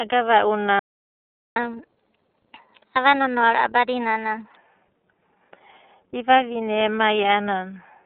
Agava'una ava nonoa ro'ava badinana ivavine emai a'ana